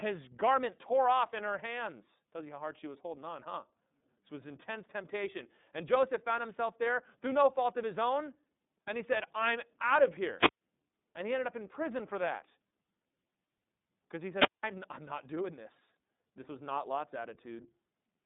his garment tore off in her hands. Tells you how hard she was holding on, huh? This was intense temptation. And Joseph found himself there through no fault of his own. And he said, I'm out of here. And he ended up in prison for that. Because he says, I'm, I'm not doing this. This was not Lot's attitude.